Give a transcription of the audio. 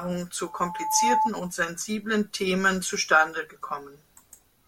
zu komplizierten und sensiblen Themen zustande gekommen.